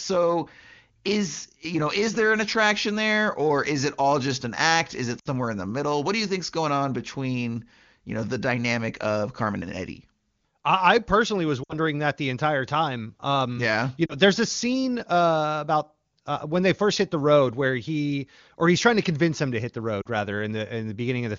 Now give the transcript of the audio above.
so is you know is there an attraction there or is it all just an act is it somewhere in the middle what do you think's going on between you know the dynamic of carmen and eddie I, personally was wondering that the entire time. Um, yeah. You there's a scene uh, about uh, when they first hit the road, where he or he's trying to convince him to hit the road rather in the in the beginning of the